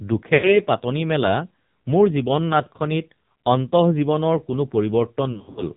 দুখেৰেই পাতনি মেলা মোৰ জীৱন নাটখনিত অন্তঃজীৱনৰ কোনো পৰিৱৰ্ত্তন নহল